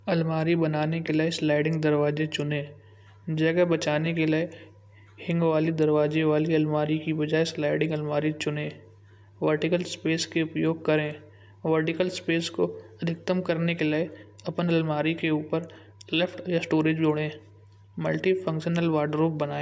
अलमारी बनाने के लिए स्लाइडिंग दरवाजे चुनें। जगह बचाने के लिए हिंग वाली दरवाजे वाली अलमारी की वजह स्लाइडिंग अलमारी चुनें। वर्टीकल स्पेस के उपयोग करें वर्टीकल स्पेस को अधिकतम करने के लिए अपन अलमारी के ऊपर लेफ्ट स्टोरेज जोड़ें मल्टीफंक्शनल वॉर्डरोब